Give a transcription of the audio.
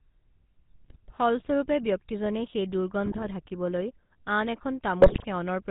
ফলস্বৰূপে ব্যক্তিজনে সেই দূৰ্গন্ধ ঢাকিবলৈ আন এখন তামোল সেৱনৰ